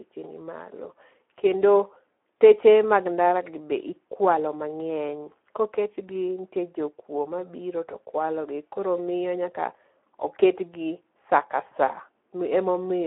beche ni malo. Kendo teche mag ndara be ikwalo mang'eny. Koketgi nitie jokuo mabiro to kwalogi koro miyo nyaka oketgi saa ka saa emomiyo